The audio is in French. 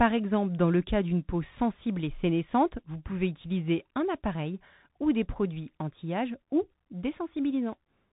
Par exemple, dans le cas d'une peau sensible et sénescente, vous pouvez utiliser un appareil, ou des produits anti-âge ou désensibilisants.